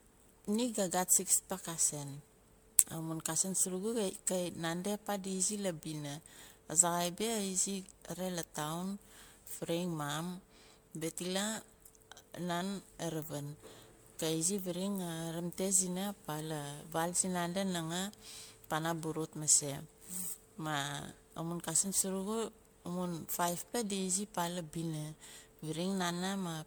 Ni ga gat sixpla cousin. amun cousin surugu kaiyi. nandi apa labina. azaxai beh ka izixaare la taun. varing maam. Betila naan aravin kaa izi varing areti zina pah laa vaal zinanda ngangaa pana burut maase. Maah amun cousin surugu amun fivepla di izi pa labina. varing nana mah